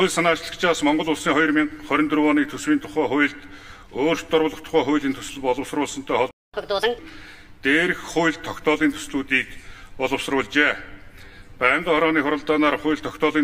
Хууль санаачлагчаас Монгол улсын 2024 оны төсвийн тухай хуульд өөрчлөлт оруулах тухай хуулийн төсөл боловсруулсантай холбогдуулан дээрх хууль тогтоолын төслүүдийг боловсруулжээ. Байнгын хорооны хуралдаанаар хууль тогтоолын